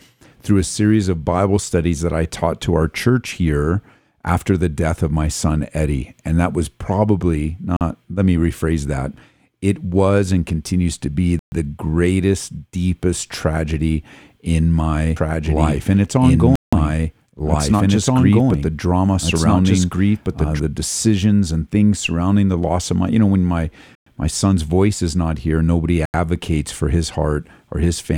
through a series of Bible studies that I taught to our church here after the death of my son Eddie. And that was probably not, let me rephrase that. It was and continues to be the greatest, deepest tragedy in my life. And it's ongoing. Uh, it's not just grief, but the drama surrounding uh, the decisions and things surrounding the loss of my, you know, when my my son's voice is not here, nobody advocates for his heart or his